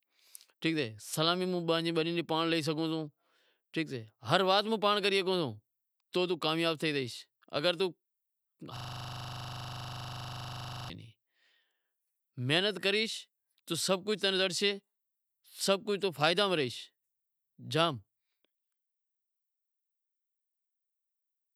ٹھیک سے، سلامی مہں پانجی بنی ری پانڑ لئی شگوں تو، ٹھیک سے، ہر وات پانڑ کری رو تو توں کامیاب تھئی زائیش اگر توں نیں تھیں، اگر محنت کریش تو ہر چیز تمیں زڑشے، توں فائداں ماہ رہیس